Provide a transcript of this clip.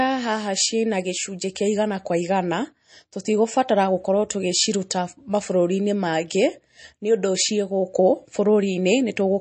haha ciĩna gĩcunjĩ kĩa igana kwa igana, tũtigũbatara gũkorwo tũgĩciruta mabũrũri-inĩ mangĩ, nĩ ũndũ ciĩ gũkũ bũrũri-inĩ, nĩ